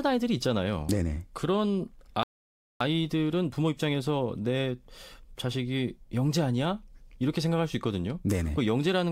아이들이 있잖아요. 네네. 그런 아이들은 부모 입장에서 내 자식이 영재 아니야? 이렇게 생각할 수 있거든요. 네네. 그 영재라는